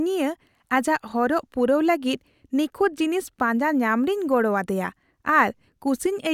ᱠᱤᱨᱤᱧᱤᱭᱟᱹ ᱟᱡᱟᱜ ᱦᱚᱨᱚᱜ ᱯᱩᱨᱟᱣ ᱞᱟᱹᱜᱤᱫ ᱱᱤᱠᱷᱩᱛ ᱡᱤᱱᱤᱥ ᱯᱟᱸᱡᱟ ᱧᱟᱢ ᱨᱮᱧ ᱜᱚᱲᱚ ᱟᱫᱮᱭᱟ ᱟᱨ ᱠᱩᱥᱤᱧ